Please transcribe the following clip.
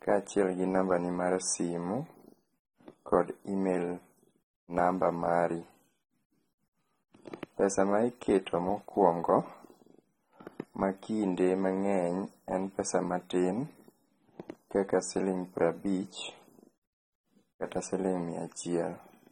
kaachiel gi nambani mar simu kod email namba mari. Pesa ma iketo mokuongo makinde mang'eny en pesa matin kaka siling piero abich kata siling miya achiel.